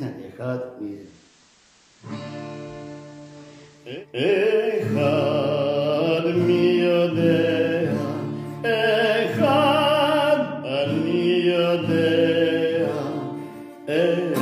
«Эхад Ниеде». Echad mi yodea, echad, ani yodea,